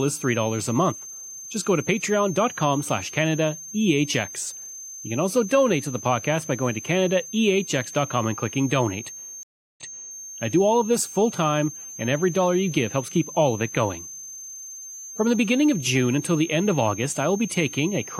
as $3 a month. Just go to patreon.com slash CanadaEHX. You can also donate to the podcast by going to CanadaEHX.com and clicking donate. I do all of this full time, and every dollar you give helps keep all of it going. From the beginning of June until the end of August, I will be taking a